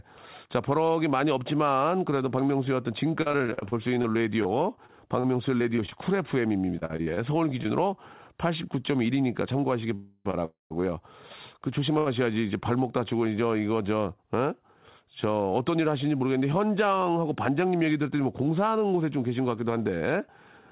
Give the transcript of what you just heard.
자, 버럭이 많이 없지만 그래도 박명수의 어떤 진가를 볼 수 있는 라디오. 박명수 라디오쇼 쿨 FM입니다. 예. 서울 기준으로 89.1이니까 참고하시기 바라고요. 그 조심하셔야지 이제 발목 다치고 이제 이거 저, 어? 저 어떤 일을 하시는지 모르겠는데 현장하고 반장님 얘기 들을 때뭐 공사하는 곳에 좀 계신 것 같기도 한데